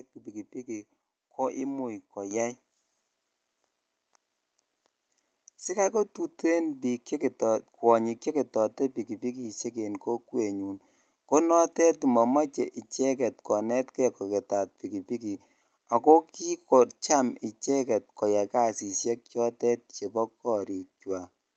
komuchii koaiii tuteeen kwanyiik cheketeee pikipikisheek ak kikoyaan icheket koyaii kasisheek chepo kariik kwaak